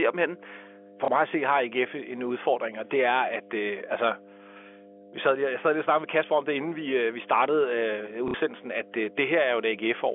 dem hen? For mig at se har AGF en udfordring, og det er, at øh, altså, vi sad, jeg sad lige og snakkede med Kasper om det, inden vi, øh, vi startede øh, udsendelsen, at øh, det her er jo et AGF-år.